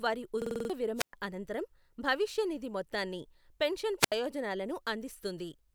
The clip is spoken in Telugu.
వారి విరమణ అనంతరం భవిష్య నిధి మొత్తాన్ని, పెన్షన్ ప్రయోజనాలను అందిస్తుంది.